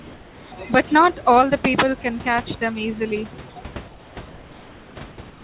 But, not all the people can catch them easily.